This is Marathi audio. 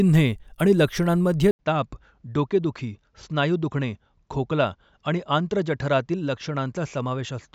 चिन्हे आणि लक्षणांमध्ये ताप, डोकेदुखी, स्नायू दुखणे, खोकला आणि आंत्र जठरातील लक्षणांचा समावेश असतो.